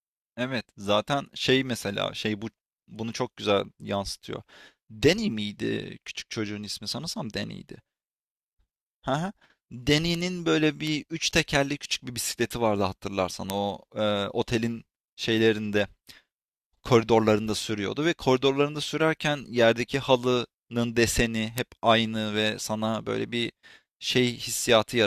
Evet, zaten şey mesela şey bu bunu çok güzel yansıtıyor. Danny miydi küçük çocuğun ismi? Sanırsam Danny'ydi. Hı hı. Danny'nin böyle bir üç tekerli küçük bir bisikleti vardı hatırlarsan o e, otelin şeylerinde koridorlarında sürüyordu ve koridorlarında sürerken yerdeki halının deseni hep aynı ve sana böyle bir şey hissiyatı